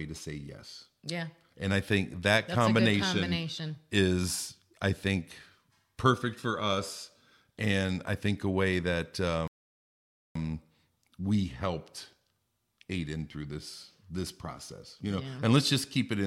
to say yes. Yeah. And I think that combination, combination, is, I think, perfect for us. And I think a way that um, we helped Aiden through this this process, you know. Yeah. And let's just keep it in